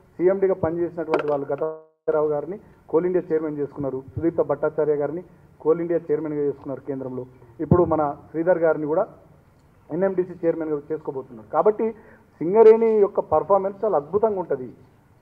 సీఎండీగా పనిచేసినటువంటి వాళ్ళు గతంలో నరసింహరావు గారిని కోల్ ఇండియా చైర్మన్ చేసుకున్నారు సుదీప్త భట్టాచార్య గారిని కోల్ ఇండియా చైర్మన్గా చేసుకున్నారు కేంద్రంలో ఇప్పుడు మన శ్రీధర్ గారిని కూడా ఎన్ఎండిసి చైర్మన్గా చేసుకోబోతున్నారు కాబట్టి సింగరేణి యొక్క పర్ఫార్మెన్స్ చాలా అద్భుతంగా ఉంటుంది